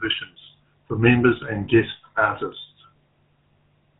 exhibitions for members and guest artists.